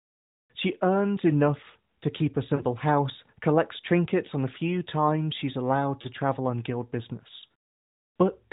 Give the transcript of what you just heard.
She earns enough to keep a simple house, collects trinkets on a few times she's allowed to travel on guild business. Books